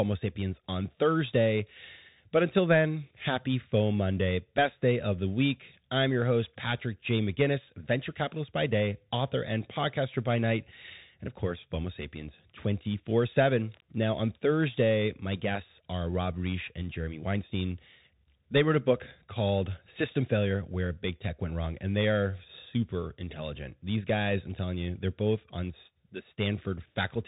FOMO Sapiens on Thursday. But until then, happy FOMOnday, best day of the week. I'm your host, Patrick J. McGinnis, venture capitalist by day, author and podcaster by night, and of course, FOMO Sapiens 24 7. Now, on Thursday, my guests are Rob Reich and Jeremy Weinstein they wrote a book called System Failure Where Big Tech Went Wrong, and they are super intelligent. These guys, I'm telling you, they're both on the Stanford faculty.